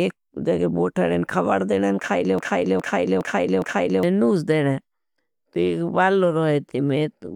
एक जग बोठने न खाबार देने न खाईले । नूस देने, ती बालोरो है ती में,